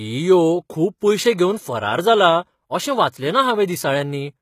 E. O. खूब पयशे घेवन फरार जाला अशें वाचलेंना हांवें दिसाळ्यांनी.